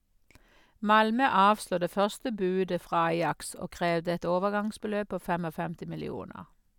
Malmö avslo det første budet fra Ajax og krevde et overgangsbeløp på 55 millioner.